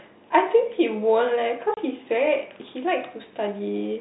I think he won't leh cause he's very he likes to study